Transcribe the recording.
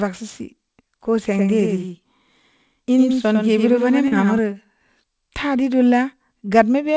vak siisi ko sin diri ən so biri vani ma murə ta di loola gət mi bi